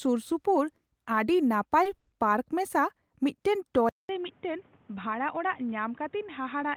ᱥᱩᱨᱥᱩᱯᱩᱨ ᱟᱹᱰᱤ ᱱᱟᱯᱟᱭ ᱯᱟᱨᱠ ᱢᱮᱥᱟ ᱢᱤᱫᱴᱟᱝ ᱴᱚᱞᱟᱨᱮ ᱢᱤᱫᱴᱟᱝ ᱵᱷᱟᱲᱟ ᱚᱲᱟᱜ ᱧᱟᱢ ᱠᱟᱛᱤᱧ ᱦᱟᱦᱟᱲᱟᱜ ᱞᱮᱱᱟ ᱾